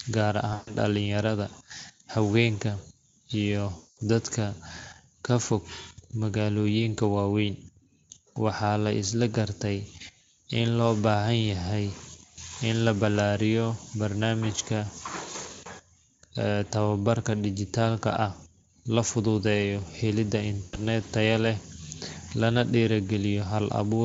gaar ahaan dhalinyarada, haweenka, iyo dadka ka fog magaalooyinka waaweyn. Waxaa la isla gartay in loo baahan yahay in la ballaariyo barnaamijyada tababarka dhijitaalka ah, la fududeeyo helidda internet tayo leh, lana dhiirrigeliyo hal-abuurka